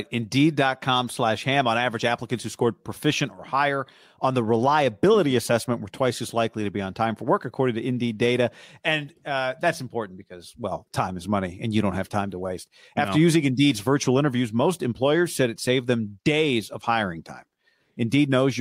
Indeed.com slash ham. On average, applicants who scored proficient or higher on the reliability assessment were twice as likely to be on time for work, according to Indeed data. And uh, that's important because, well, time is money and you don't have time to waste. After using Indeed's virtual interviews, most employers said it saved them days of hiring time. Indeed knows